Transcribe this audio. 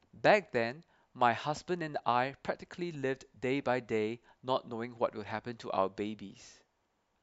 back then my husband and I practically lived day by day not knowing what will happen to our babies